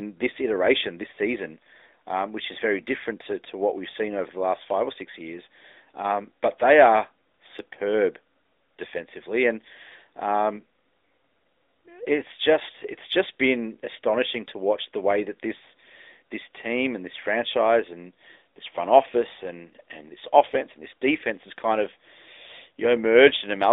in this iteration, this season, um, which is very different to, to what we've seen over the last five or six years. Um, but they are superb defensively, and um, it's just it's just been astonishing to watch the way that this this team and this franchise and this front office and and this offense and this defense is kind of you know merged and